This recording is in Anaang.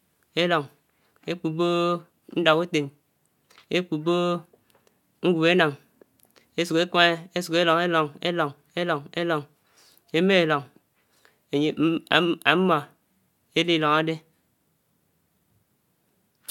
élóng, ékukpò ndàk utèn, ékukpo nwup énàng ésuk ékàmà ésuk élóng, élóng, élóng, élóng, élóng, émàlòng ènyè ámmò édi lòngò dè.